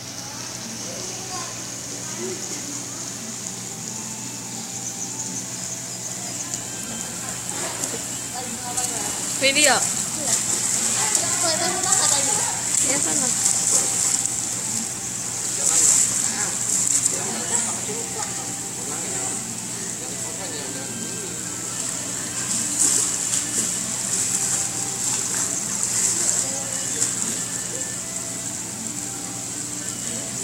Video. Iya. Ya sana.